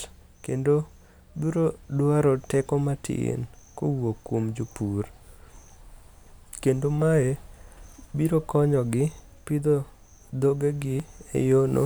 kendo brodwaro teko matin kowuok kuom jopur, kendo mae biro konyogi pidho dhogegi e yono